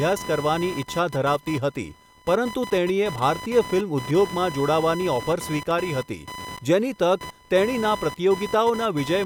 અભ્યાસ કરવાની ઈચ્છા ધરાવતી હતી, પરંતુ તેણીએ ભારતીય ફિલ્મ ઉદ્યોગમાં જોડાવાની ઓફર સ્વીકારી હતી, જેની તક તેણીના પ્રતીયોગીતાઓના